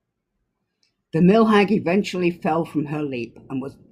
The mill hag eventually fell from her leap and was